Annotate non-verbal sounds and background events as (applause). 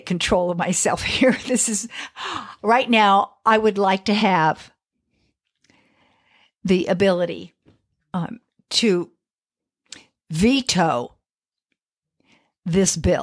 control of myself (laughs) here. This is right now, I would like to have the ability um, to veto this bill.